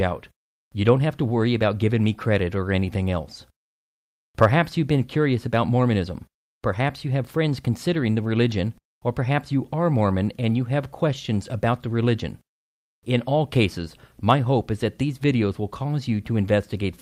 out. You don't have to worry about giving me credit or anything else. Perhaps you've been curious about Mormonism. Perhaps you have friends considering the religion, or perhaps you are Mormon and you have questions about the religion. In all cases, my hope is that these videos will cause you to investigate